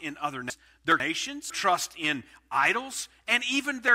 in other nations, their trust in idols, and even their